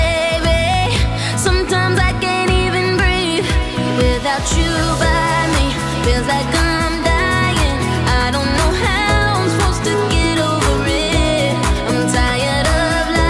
baby. Sometimes I can't even breathe without you by me. Feels like I'm